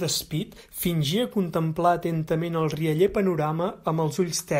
despit, fingia contemplar atentament el rialler panorama amb els ulls